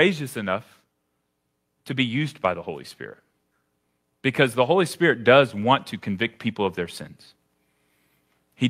courageous enough to be used by the Holy Spirit. Because the Holy Spirit does want to convict people of their sins. He